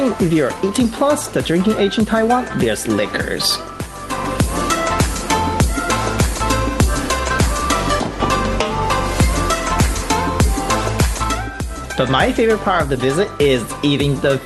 if you're 18 plus, the drinking age in Taiwan, there's liquors. But my favorite part of the visit is eating the